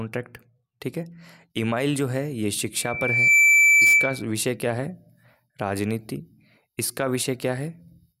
contract ठीक है email जो है ये शिक्षा पर है इसका विषय क्या है राजनीति इसका विषय क्या है